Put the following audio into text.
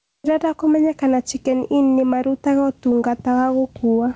ndĩrenda kumenya kana chicken inn nĩmarũtaga ũtũngata wa gũkũwa